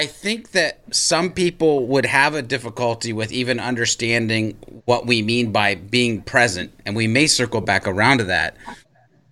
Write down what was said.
think that some people would have a difficulty with even understanding what we mean by being present, and we may circle back around to that,